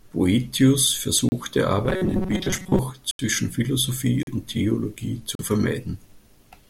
Boetius versuchte aber einen Widerspruch zwischen Philosophie und Theologie zu vermeiden.